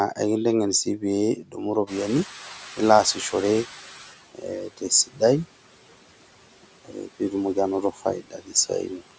enkitengen sii pidumu iropiyiani nilo asishore ee tesidai ee pitumoki anoto faida tesiai ino.